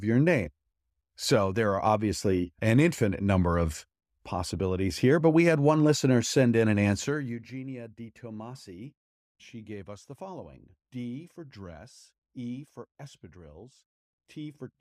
your name. So there are obviously an infinite number of possibilities here, but we had one listener send in an answer, Eugenia De Tomasi. She gave us the following D for dress, E for espadrilles, T for